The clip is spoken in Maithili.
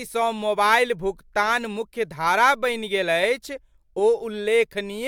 गतिसँ मोबाइल भुगतान मुख्यधारा बनि गेल अछि ओ उल्लेखनीय